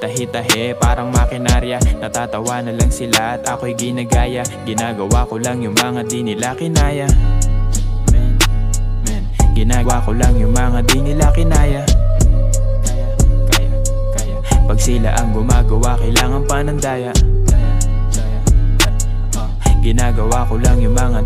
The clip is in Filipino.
tahi-tahi parang makinarya Natatawa na lang sila at ako'y ginagaya Ginagawa ko lang yung mga di nila kinaya Ginagawa ko lang yung mga di nila kinaya Kaya, kaya, kaya Pag sila ang gumagawa, kailangan pa ng daya Ginagawa ko lang yung mga